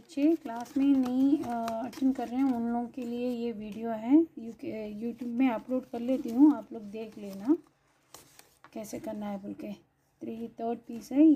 बच्चे क्लास में नहीं अटेंड कर रहे हैं उन लोगों के लिए ये वीडियो है यूट्यूब में अपलोड कर लेती हूँ आप लोग देख लेना कैसे करना है बोल के थ्री थर्ड पीस है ये